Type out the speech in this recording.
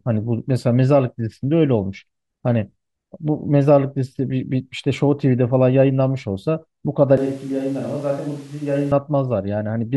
Hani bu mesela mezarlık dizisinde öyle olmuş. Hani bu mezarlık dizisi bir, bir işte Show TV'de falan yayınlanmış olsa bu kadar etkili yayınlanamaz. Zaten bu diziyi yayınlatmazlar yani. Hani